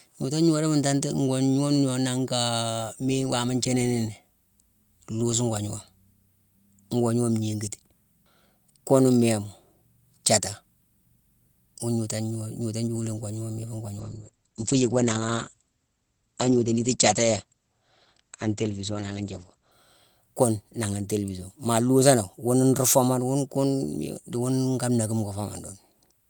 Gnootu gnoodoma ntanta-ngo gnoome ni gnoome nangh kaa miine, wama nthiini ni né: nlhuusuma ngwa gnoome, ngo gnoome ngningiti, kune, méému, jaata, wune gnootone gnootone yeuwu la ngo gnoome yooma ngo gnoome ni. Nfuu yick go nangha nditi jaaté yé. An telvizon nanghna njiick fo. Kune, nangha telvizon. Maa lhuusoonowu, wune nruu foomane, wune-kune-di wune nka nnaakine ngo foomane di wune.